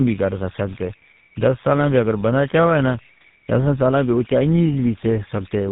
اے۔ جے دس سال لگاݨے پئے وی، تاں چائنیز وی سیکھ سکدا